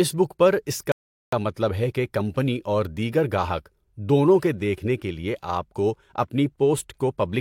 face بک پر اس کا مطلب ہے کہ کمپنی اور دیگر گاہک دونوں کے دیکھنے کے لیے آپ کو اپنی پوسٹ کو پبلک